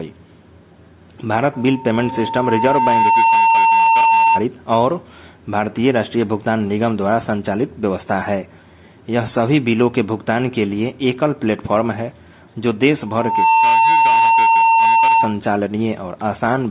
गई Bharat bill payment system reserve bank की संकल्पना पर आधारित और भारतीय राष्ट्रीय भुगतान निगम द्वारा संचालित व्यवस्था है यह सभी बिलों के भुगतान के लिए एकल प्लेटफॉर्म है जो देश भर के सभी ग्राहकों को अंतर संचालनीय और आसान